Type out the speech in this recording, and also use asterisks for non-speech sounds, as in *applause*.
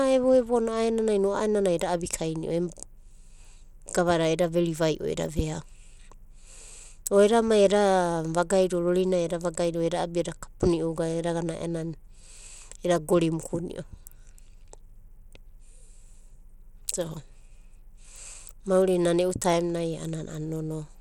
a'a evoevonai a'aenanai no a'aenanai eda abikaini'o em gavada eda veri vai'o eda veau. O edamai rorinai eda vagaido eda abi'o eda kaponi'o uga eda gana a'aenanai eda gori mukuni'o. *noise* maurina nana e'u taem nai a'anana a'ana nonoa,